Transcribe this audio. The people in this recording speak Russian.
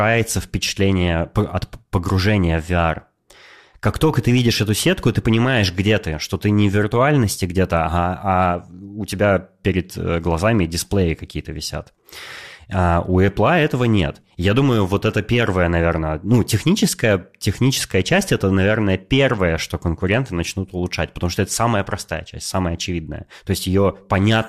впечатление от погружения в VR. Как только ты видишь эту сетку, ты понимаешь, где ты, что ты не в виртуальности где-то, а, а у тебя перед э, глазами дисплеи какие-то висят. А у Apple этого нет. Я думаю, вот это первое, наверное, ну, техническая, техническая часть, это, наверное, первое, что конкуренты начнут улучшать, потому что это самая простая часть, самая очевидная. То есть ее понятно,